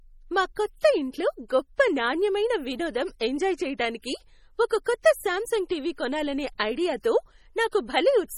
మా కొత్త ఇంట్లో గొప్ప నాణ్యమైన వినోదం ఎంజాయ్ చెయ్యటానికి ఒక కొత్త శామ్సంగ్ టీవీ కొనాలనే ఐడియాతో నాకు భలే